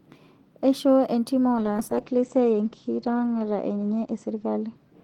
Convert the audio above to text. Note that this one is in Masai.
Eishoo entiim oo laasak lesia enkitawang'ata enye sirkali